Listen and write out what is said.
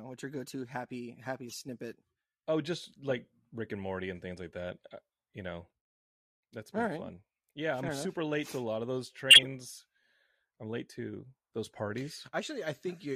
What's your go-to happy happy snippet? Oh, just like Rick and Morty and things like that. Uh, you know, that's been right. fun. Yeah, Fair I'm enough. super late to a lot of those trains. I'm late to those parties. Actually, I think you're.